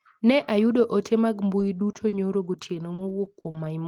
Ne ayudo ote mag mbui duto nyoror gotieno mowuok kuom Maimuna.